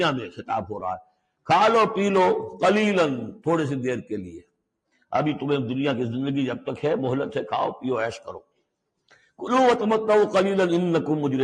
में खिताब हो रहा है खा लो पी लो कलीलन थोड़ी सी देर के लिए अभी तुम्हें दुनिया की जिंदगी जब तक है मोहलत से खाओ पियो ऐश करो कुलो कलीलन इन्नकुम